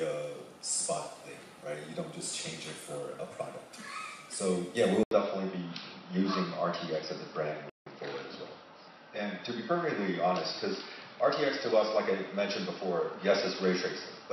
a spot thing, right? You don't just change it for a product. So yeah, we'll definitely be using RTX as a brand moving forward as well. And to be perfectly honest, because RTX to us, like I mentioned before, yes, it's ray tracing, but